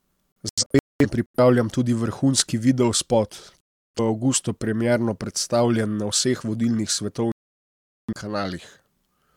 Za pesem pripravljam tudi vrhunski videospot, avgustu premierno predstavljen na vseh vodilnih svetovnih kanalih.